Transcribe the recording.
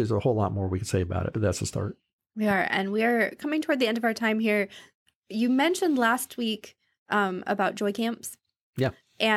there's a whole lot more we can say about it, but that's the start. We are, and we are coming toward the end of our time here. You mentioned last week um, about joy camps yeah.